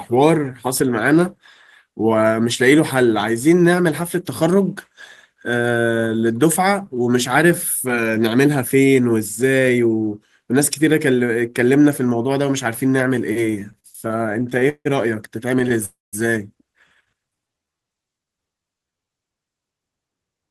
حوار حاصل معانا ومش لاقي له حل عايزين نعمل حفلة تخرج آه، للدفعة ومش عارف آه، نعملها فين وازاي و- وناس كتيرة كل- اتكلمنا في الموضوع ده ومش عارفين نعمل ايه فانت ايه رأيك تتعمل ازاي